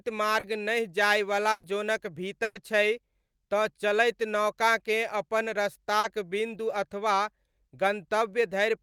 मार्ग नहि जायवला जोनक भीतर छै, तँ चलैत नौकाकेँ अपन रस्ताक बिन्दु अथवा गन्तव्य धरि